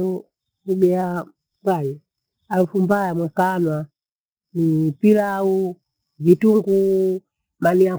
kugeaa mpale harufu mbaya nikanywa ni pilau, vitunguu, mani ya